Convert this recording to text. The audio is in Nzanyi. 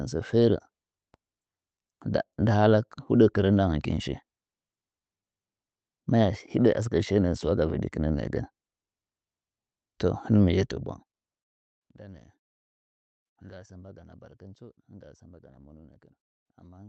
sɚ ferɚ nda hala hudɨ kɨrɚ ka i ndɨɗangɚkin shi maya hiɗɚ achi shiye nɚɚ su’waga vɨdikɨh nɚɚgɚn to hɨmmɨ yette bwang nda nɚɚ mase mbagana barkɨn tsu nɚɚ sɚ m’ba gana monunɚkɨn amma hɨn